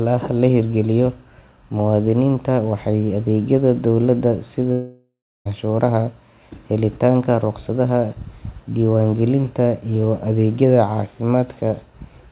ah la hirgeliyo, muwaadiniinta waxay adeegyada dowladda sida canshuuraha, helitaanka rukhsadaha, diiwaangelinta, iyo adeegyada caafimaadka